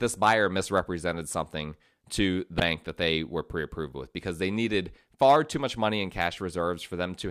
this buyer misrepresented something to the bank that they were pre approved with because they needed far too much money in cash reserves for them to